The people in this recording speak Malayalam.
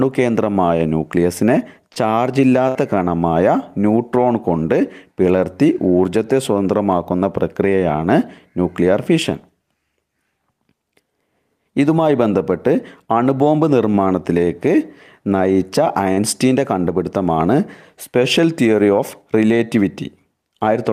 അണുകേന്ദ്രമായ ന്യൂക്ലിയസിനെ ചാർജില്ലാത്ത കണമായ ന്യൂട്രോൺ കൊണ്ട് പിളർത്തി ഊർജത്തെ സ്വതന്ത്രമാക്കുന്ന പ്രക്രിയയാണ് ന്യൂക്ലിയർ ഫിഷൻ ഇതുമായി ബന്ധപ്പെട്ട് അണുബോംബ് നിർമ്മാണത്തിലേക്ക് നയിച്ച ഐൻസ്റ്റീൻ്റെ കണ്ടുപിടുത്തമാണ് സ്പെഷ്യൽ തിയറി ഓഫ് റിലേറ്റിവിറ്റി ആയിരത്തി